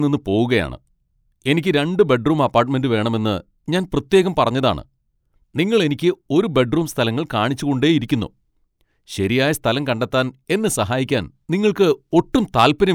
നിന്ന്പോകുകയാണ് . എനിക്ക് രണ്ട് bedroom apartment വേണമെന്ന് ഞാൻ പ്രത്യേകം പറഞ്ഞതാണ് , നിങ്ങൾ എനിക്ക് ഒരു ബെഡ്റൂം സ്ഥലങ്ങൾ കാണിച്ച് കൊണ്ടേയിരിക്കുന്നു . ശരിയായ സ്ഥലം കണ്ടെത്താൻ എന്നെ സഹായിക്കാൻ നിങ്ങൾക്ക് ഒട്ടും താൽപ്പര്യമില്ല.